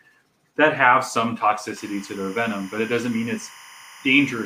that have some toxicity to their venom, but it doesn't mean it's dangerously